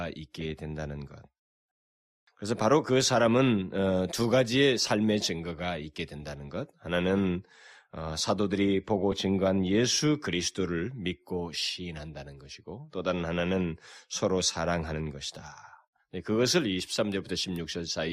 있게 된다는 것. 그래서 바로 그 사람은 어, 두 가지의 삶의 증거가 있게 된다는 것. 하나는 어, 사도들이 보고 증거한 예수 그리스도를 믿고 시인한다는 것이고 또 다른 하나는 서로 사랑하는 것이다. 네, 그것을 23절부터 16절 사이에